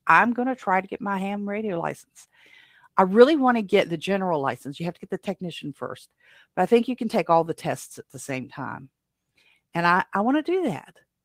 I'm going to try to get my ham radio license. I really want to get the general license. You have to get the technician first, but I think you can take all the tests at the same time. And I, I want to do that.